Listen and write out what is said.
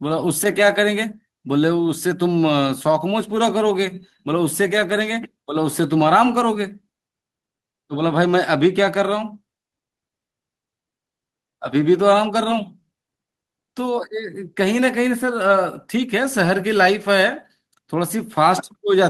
बोला उससे क्या करेंगे बोले उससे तुम अ, शौक मौज पूरा करोगे बोला उससे क्या करेंगे बोला उससे तुम आराम करोगे तो बोला भाई मैं अभी क्या कर रहा हूँ अभी भी तो आराम कर रहा हूँ तो ए, कहीं ना कहीं सर अ, ठीक है शहर की लाइफ है थोड़ा सी फास्ट हो